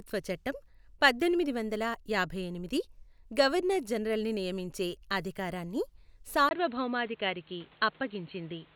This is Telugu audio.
చట్టం పద్దెనిమిదివందల యాభైఎనిమిది, గవర్నర్ జనరల్ని నియమించే అధికారాన్ని సార్వభౌమాధికారికి అప్పగించింది.